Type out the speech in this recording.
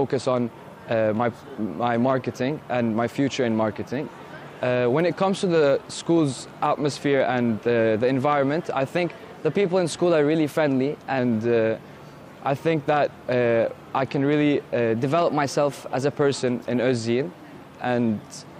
focus on uh, my, my marketing and my future in marketing. Uh, when it comes to the school's atmosphere and uh, the environment, I think the people in school are really friendly and I think that uh, I can really uh, develop myself as a person in Özyeğin. And